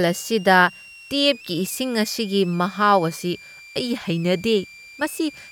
ꯑꯁꯤꯗ ꯇꯦꯞꯒꯤ ꯏꯁꯤꯡ ꯑꯁꯤꯒꯤ ꯃꯍꯥꯎ ꯑꯁꯤ ꯑꯩ ꯍꯩꯅꯗꯦ, ꯃꯁꯤ